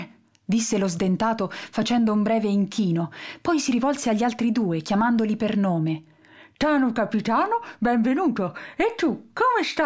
disse lo sdentato facendo un breve inchino, poi si rivolse agli altri due, chiamandoli per nome. Tano capitano, benvenuto. E tu, come